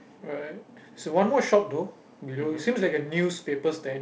right so one more shop though below seems like a newspaper stand